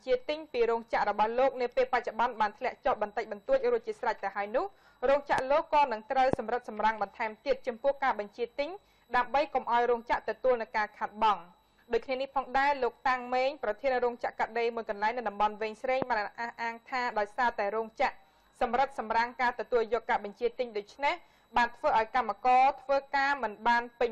្ជាទិញពីរោងចក្ររបស់លោកនៅពេលបច្ចុប្បន្នបានធ្លាក់ចុះបន្តិចបន្តួចរួចជាស្រេចទៅហើយនោះរោងចក្រលោកក៏នឹងត្រូវសម្រិតសម្រាំងបន្ថែមទៀតចំពោះការបញ្ជាទិញដើម្បីកុំឲ្យរោងចក្រទទួលនឹងការខាត់បងដូចគ្នានេះផងដែរលោកតាំងម៉េងប្រធានរោងចក្រកាត់ដេរមួយកន្លែងនៅតំបន់វែងស្រេងបានអះអាងថាដោយសារតែរោងចក្រសម្រិតសម្រាំងការទទួលយកការបញ្ជាទិញដូច្នេះបានធ្វើឲ្យកម្មករធ្វើការមិនបានពេញ